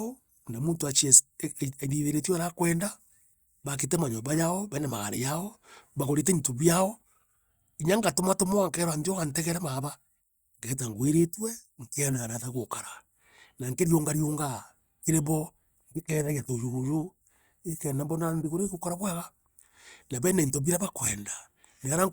na muntu atithiritie urea akwenda baakite manyomba jao beria magari yao bagerite into biuo inya ngatumuatumura nkeerwa njo ugantegee baaba ngeeta ngwiritue nkionaa natea gukara na nkiriungariungaa kari bo nigakethagaia tujuuju i kenda mbona nithiguru igukuru bwega na keena into biria bakwenda na aria